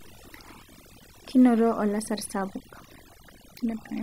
kinoto olasar sapuk